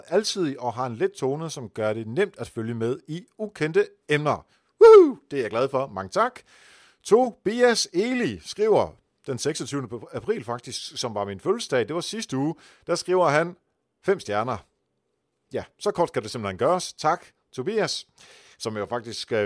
altidig og har en let tone, som gør det nemt at følge med i ukendte emner. Woohoo! Det er jeg glad for. Mange tak. Tobias Eli skriver, den 26. april faktisk, som var min fødselsdag, det var sidste uge, der skriver han fem stjerner. Ja, så kort kan det simpelthen gøres. Tak, Tobias som jo faktisk, øh,